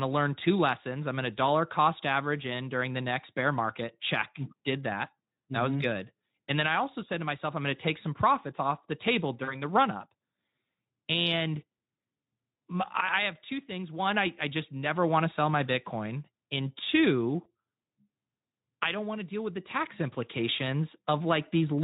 to learn two lessons. I'm going to dollar cost average in during the next bear market. Check. Did that. That mm-hmm. was good. And then I also said to myself, I'm going to take some profits off the table during the run up. And I have two things. One, I, I just never want to sell my Bitcoin. And two, I don't want to deal with the tax implications of like these